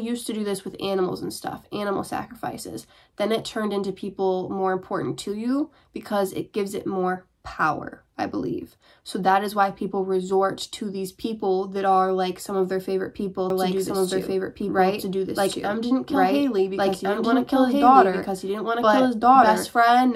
used to do this with animals and stuff, animal sacrifices. Then it turned into people more important to you because it gives it more power, I believe. So that is why people resort to these people that are like some of their favorite people to do this to, right? Like M didn't kill Hailie because he didn't want to kill his daughter, but best friend,